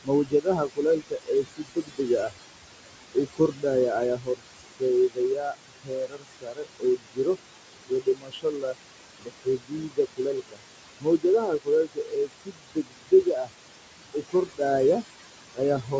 Mowjadaha kulaylka ee si degdega ah u kordhaya ayaa horseedaya heerar sare oo jirro iyo dhimasho la xidhiidha kulaylka. Mowjadaha kulaylka ee si degdega ah u kordhaya ayaa